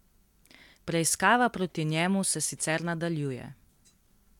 Preiskava proti njemu se sicer nadaljuje.